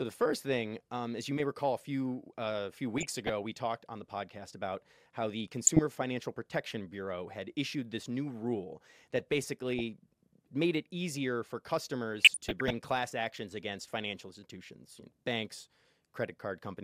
the first thing, um, as you may recall, a few uh, few weeks ago, we talked on the podcast about how the Consumer Financial Protection Bureau had issued this new rule that basically made it easier for customers to bring class actions against financial institutions, you know, banks, credit card